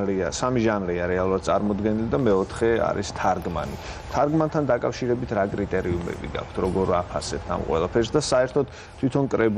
ჟანრია, 3 ჟანრია რეალურად წარმოდგენილი და მე-4 არის თარგმანი. თარგმანთან დაკავშირებით რა კრიტერიუმები გაქვთ, როგორ აფასებთ ამ ყველაფერს და საერთოდ თვითონ